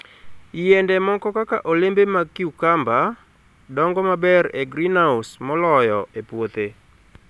Yiende moko kaka olembe mag cucumber, dongo maber e greenhouse moloyo e puothe.